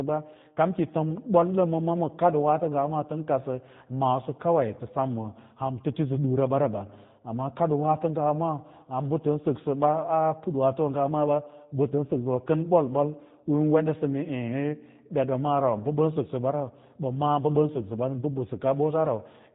kamki yi rom boi dəm ma waato nga wa tan kadsa maaso kawai tə sem ma ham tisə dura barawa amma kaddo waato ngwa maa han mba tan səksəba maaba mbu tan səksəba ƙan boi boi an wedasə əa əa betɓa maamu ba ɓan səksaba ɓə maa baban saksanban mbu səkaaɓosa nau